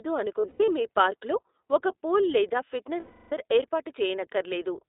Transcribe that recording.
అనుకుంటే మీ పార్కులో ఒక పూల్ లేదా ఫిట్నెస్ సెంటర్ ఏర్పాటు చేయనక్కర్లేదు.